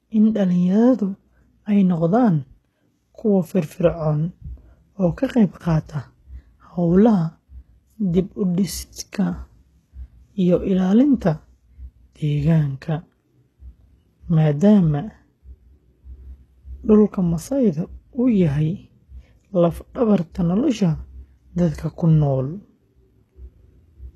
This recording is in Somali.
in dhalinyaradu ay noqdaan kuwo firfircoon oo ka qayb qaata hawlaha dib-u-dhiska iyo ilaalinta deegaanka, maadaama dhulka masaayda uu yahay laf-dhabarta nolosha dadka ku nool.